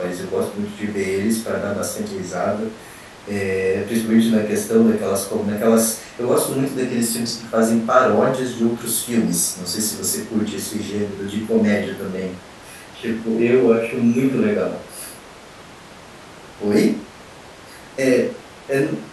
Eu gosto muito de ver eles para dar bastante risada, é, principalmente na questão daquelas, como naquelas, eu gosto muito daqueles filmes que fazem paródias de outros filmes. Não sei se você curte esse gênero de comédia também. Tipo, eu acho muito legal. Oi? É, é,